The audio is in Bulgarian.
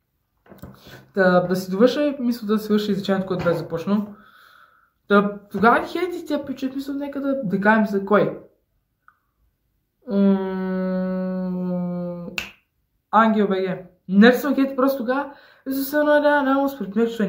да, да си довърша мисля да свърши изречението, което бе започнал. Да, тогава ни хейти тя пича, мисля, нека да, да кажем за кой. Ангел БГ. Нерсвам гейт просто тогава. И се едно да, няма според мен, че